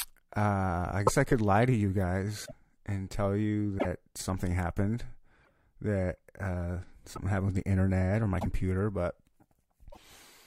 uh, I guess I could lie to you guys and tell you that something happened, that, uh, something happened with the internet or my computer, but